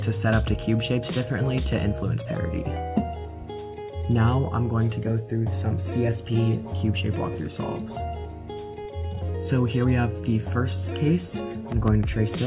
to set up the cube shapes differently to influence parity. Now I'm going to go through some CSP cube shape walkthrough solves. So here we have the first case. I'm going to trace